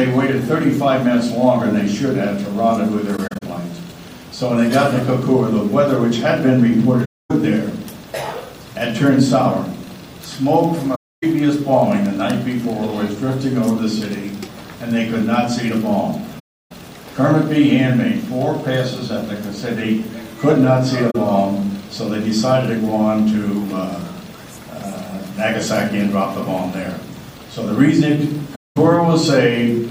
they waited 35 minutes longer than they should have to rendezvous their airplanes. So when they got to Kokura, the weather, which had been reported good there, had turned sour. Smoke from a previous bombing the night before was drifting over the city, and they could not see the bomb. Kermit Beahan made four passes at the city, could not see the bomb, so they decided to go on to uh, uh, Nagasaki and drop the bomb there. So the reason Kokura was saved